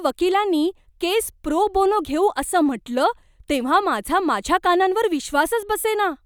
वकिलांनी case pro bono घेऊ असं म्हटलं, तेव्हा माझा माझ्या कानांवर विश्वासच बसेना!